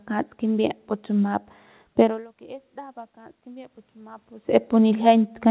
mbakats kimbiep pu tsuma'ap pero lo que es ndajap bakats kimbiep pu tsuma'ap pus es pu niljiañ